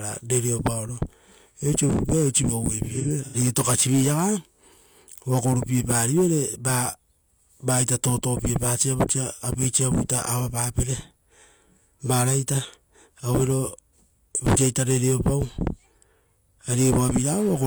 rereo paoro. Osa uvuipai ra osivuavu vai piere, ari etokasi viraga-a oa groupie parivere va vaita totopie pasa vosaita apeisavu avapapere, varaita auero vosaita rereopau, ari evoa viraga uva